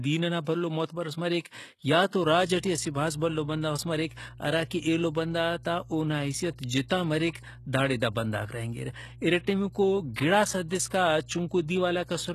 دین ئنا بھلو معتبر ئس مریک یا تو راج ٹی اسہ بھاز بھلو بندغس مریک ہراکہ ایلو بندغاتا اونا حیثیت جتا مریک داڑے دا بندغاک رہینگرہ۔ ارٹمیکو گڑاس حد اسکا چنکو دیوالاک اسرہ